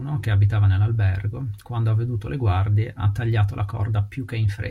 che abitava nell'albergo, quando ha veduto le guardie, ha tagliato la corda più che in